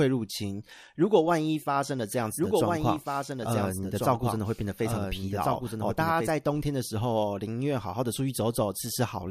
入侵。如果万一发生了这样子的状况，呃，你的照顾真的会变得非常的疲劳哦。大家在冬天的时候，宁愿好好的出去走走，吃吃好